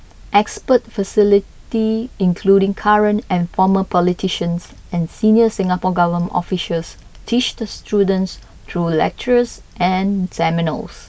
expert facility including current and former politicians and senior Singapore Government officials teach the students through lectures and seminars